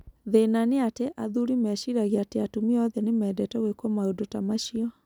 Thĩna nĩ atĩ athuri meciragia atĩ atumia othe nĩ mendete gwĩkwo maũndũ ta macio".